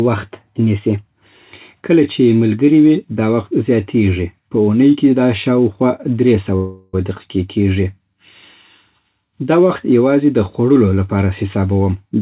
وخت نیسي. کله چې ملګري وي، دا وخت زیاتېږي. په اونۍ کې دا شاوخوا درې سوه دقیقې کېږي. دا وخت یوازې د خوړلو لپاره حسابوم.